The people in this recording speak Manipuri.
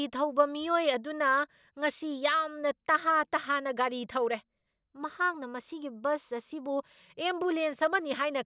ꯊꯧꯕ ꯃꯤꯑꯣꯏ ꯑꯗꯨꯅ ꯉꯁꯤ ꯌꯥꯝꯅ ꯇꯍꯥ ꯇꯍꯥꯅ ꯒꯥꯔꯤ ꯊꯧꯔꯦ꯫ ꯃꯍꯥꯛꯅ ꯃꯁꯤꯒꯤ ꯕꯁ ꯑꯁꯤꯕꯨ ꯑꯦꯝꯕꯨꯂꯦꯟꯁ ꯑꯃꯅꯤ ꯍꯥꯏꯅ